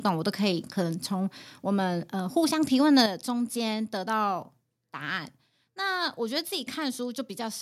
懂，我都可以可能从我们呃互相提问的中间得到答案。那我觉得自己看书就比较